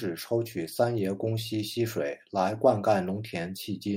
止抽取三爷宫溪溪水来灌溉农田迄今